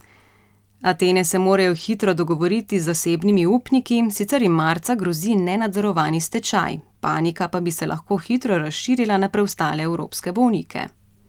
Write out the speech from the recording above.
Atene se morajo hitro dogovoriti z zasebnimi upniki, sicer jim marca grozi nenadzorovani stečaj, panika pa bi se lahko hitro razširila na preostale evropske bolnike.